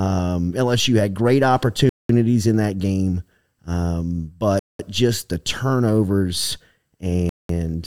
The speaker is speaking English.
um, LSU had great opportunities in that game, um, but just the turnovers and